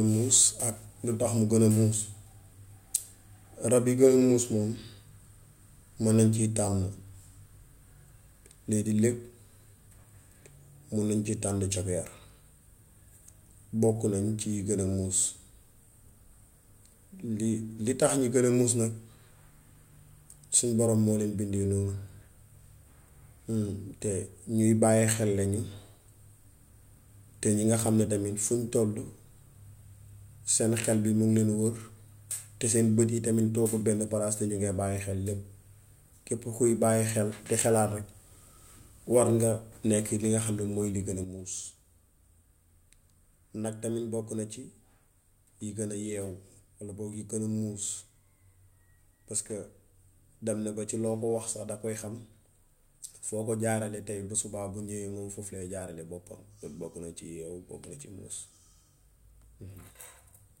a muus ak lu tax mu gën a muus. Rab wi gën a muus moom, mën nañ ci taamu lii de lëg. Mën nañ ci taamu cokeer. Bokk nañ ci yi gën a muus. Li li tax ñu gën a muus nag, suñ boroom moo leen bindee noonu, te ñuy bàyyee xel lañu, te ñi nga xam ne fuñ tollu seen xel bi miŋ len wër, te seen bët yi tam toogul benn palaas te ñi ngee bàyyi xel lépp. Képp kuy bàyyi xel, di xalaat rekk, war nga nekk li nga xam ne mooy li gën a muus. Nag tamit bokk na ci yi gën a yeewu walla book yi gën a muus paska dem ba ci loo ko wax sax da koy xam. Foo ko jaarele tay bu subaa, bu ñówee moom foofu lay jaarale boppam. Bokk na ci yi yeewu, bokk na ci yi muus.